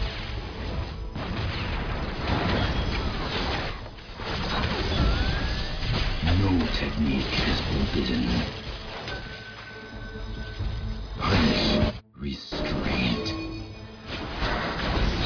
technique is forbidden. Punish. Restraint.